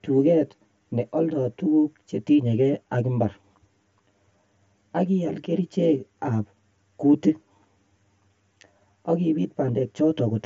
turkey neoldo tuguuk che tinye gee ak imbaar. Ak ial kerichek ab kuutik, ak ibit bandekchoton